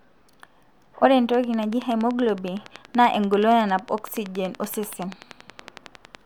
Oreentoki naaji haeoglobin na engolon nanap oxygen osesen.